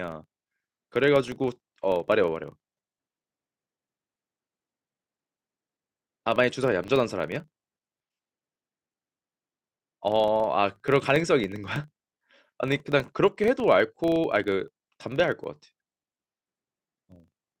아니야. 그래가지고 어 말해봐 말해봐. 아 만약 주사가 얌전한 사람이야? 어 아 그런 가능성이 있는 거야? 아니 그냥 그렇게 해도 알코 아그 담배 할 것 같아.